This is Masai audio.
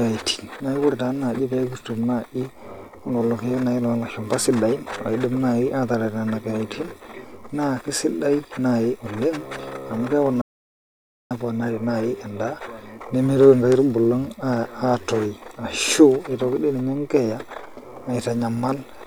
keyaitin neaku ore taa naaji pee kitum naaji lelo keek naaji loo lashupa sidain oidim naaji atarayie nena keyaitin naa sidai naaji oleng amu keaku naa neponari naaji endaa nimitoki irpulung atum ashu nimitoki dii ninye eekea aitanyamal